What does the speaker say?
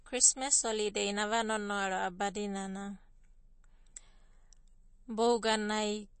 Krismas holidei na ava nonoa ro'ava badina bouganai